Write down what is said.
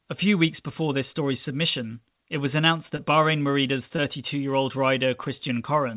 A few weeks before this story's submission, it was announced that Bahrain Merida's 32 year old rider Kristijan Koren